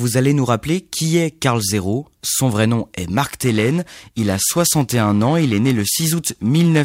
vous allez nous rappeler qui est Carl Zero. Son vrai nom est Marc Telen. il a 61 ans, il est né le 6 août